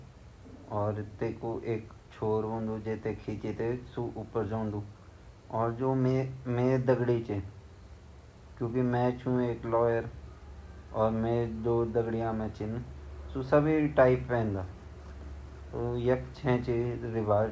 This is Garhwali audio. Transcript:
छू अर बड़ा वेते मि आपा बच्चूुँ टाई बादन छू ता टाई बदंड ता मेते भोत अच्छा तर्रिका से औन्दु, जान बयां हाथा तरफ बे छोटा उ कन अर जु दायां हाथ ची वेमा बाडा पल्ला राखी ते भित्तर बाटिन भैर निकन अर फिर वेमा गाँठ बाँदी के वेटे खींच दयान, अर मेरा अगल बगल भोत सारा लोग छिन जु टाई पेनन मेरा पापजी टाई पेनन मेरा भाई बंदु टाई पेनन जब उ ऑफिस जांड लगया रंदा के पार्टी मा जांड लगन ता उँगु टाई